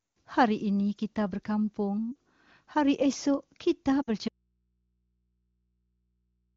Hari ini kita berkampung, hari esok kita bercerai.